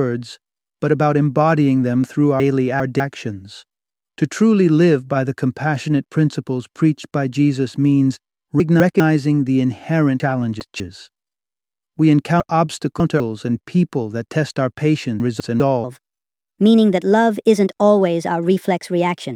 words, but about embodying them through our daily actions. To truly live by the compassionate principles preached by Jesus means recognizing the inherent challenges we encounter obstacles and people that test our patience and resolve, meaning that love isn't always our reflex reaction.